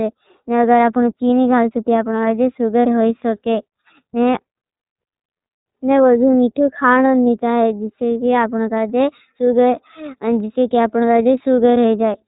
अगर आपने चीनी गालें। ते आपने गाज़े सुगर होई सके। मिठाई बनावे अगर आपने गाज़े काई नहीं होसे सुगर होई गाज़े।